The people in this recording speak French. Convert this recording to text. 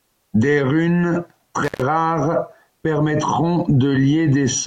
Des runes, très rares, permettront de lier des